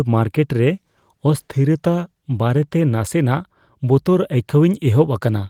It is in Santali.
ᱢᱟᱨᱠᱮᱴ ᱨᱮ ᱚᱥᱛᱷᱤᱨᱚᱛᱟ ᱵᱟᱨᱮᱛᱮ ᱱᱟᱥᱮᱱᱟᱜ ᱵᱚᱛᱚᱨ ᱟᱹᱭᱠᱟᱹᱣᱤᱧ ᱮᱦᱚᱵ ᱟᱠᱟᱱᱟ ᱾